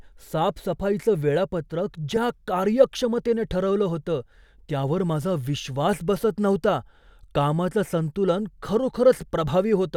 साफसफाईचं वेळापत्रक ज्या कार्यक्षमतेने ठरवलं होतं त्यावर माझा विश्वास बसत नव्हता! कामाचं संतुलन खरोखरच प्रभावी होतं.